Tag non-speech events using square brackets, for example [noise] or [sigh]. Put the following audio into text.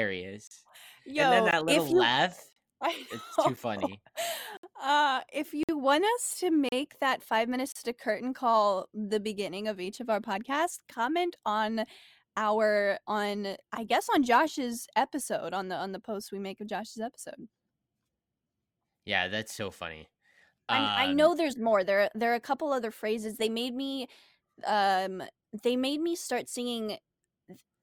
hilarious. Yo, and then that little you, laugh. It's too funny. [laughs] Uh, if you want us to make that five minutes to curtain call the beginning of each of our podcasts, comment on our on I guess on Josh's episode on the on the post we make of Josh's episode. Yeah, that's so funny. Um, I, I um know there's more. There there are a couple other phrases. They made me um they made me start singing